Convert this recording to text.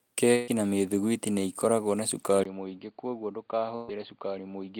Keki na Mĩthugwiti nĩ ikoragwo na cukari mũingĩ, kwoguo ndũkahũthĩre cukari mũingĩ